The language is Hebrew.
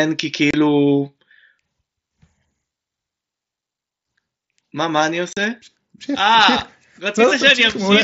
כי כאילו. מה מה אני עושה? רצית לא, שאני אמשיך?